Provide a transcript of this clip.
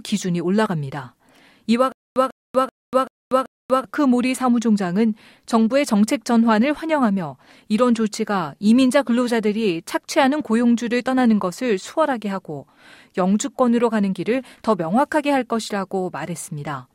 기준이 올라갑니다. 이와 마크 모리 사무총장은 정부의 정책 전환을 환영하며 이런 조치가 이민자 근로자들이 착취하는 고용주를 떠나는 것을 수월하게 하고 영주권으로 가는 길을 더 명확하게 할 것이라고 말했습니다.